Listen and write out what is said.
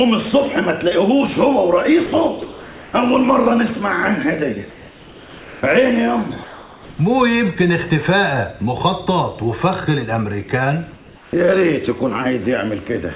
الصبح ما تلاقيهوش هو ورئيسه اول مره نسمع عنها ديت عيني يا مو يمكن اختفائه مخطط وفخ للامريكان يا ريت يكون عايز يعمل كده